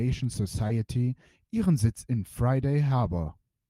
Society ihren Sitz in Friday Harbor.